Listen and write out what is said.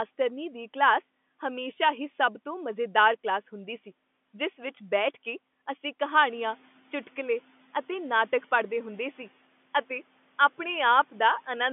ਮਾਸਟਰਨੀ ਦੀ ਕਲਾਸ ਹਮੇਸ਼ਾ ਹੀ ਸਭ ਤੋਂ ਮਜ਼ੇਦਾਰ ਕਲਾਸ ਹੁੰਦੀ ਸੀ ਜਿਸ ਵਿੱਚ ਬੈਠ ਕੇ ਅਸੀਂ ਕਹਾਣੀਆਂ, ਚੁਟਕਲੇ ਅਤੇ ਨਾਟਕ ਪੜ੍ਹਦੇ ਹੁੰਦੇ ਸੀ ਅਤੇ ਆਪਣੇ ਆਪ ਦਾ ਆਨੰਦ